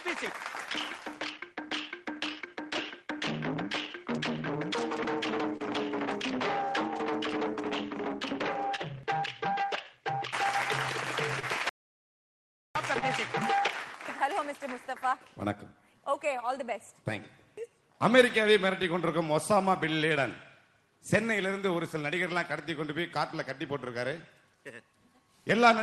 hello mister Mustafa வணக்கம் okay all the best thank you அமெரிக்காவை மிரட்டி கொண்டிருக்கும் ஒசாமா பின் லேடன் சென்னையிலிருந்து ஒரு சில நடிகர்லாம் கடத்தி கொண்டு போய் காட்டில் கட்டி போட்டிருக்காரு எல்லா